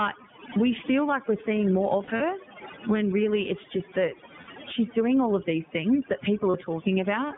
But we feel like we're seeing more of her when really it's just that she's doing all of these things that people talking about.